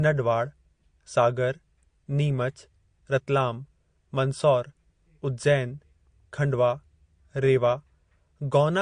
Chhindwara, Sagar, Neemuch, Ratlam, Mandsaur, Ujjain, Khandwa, Rewa, Guna